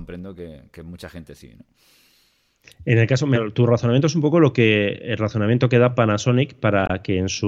comprendo que, mucha gente sí, ¿no? En el caso, tu razonamiento es un poco lo que el razonamiento que da Panasonic para que en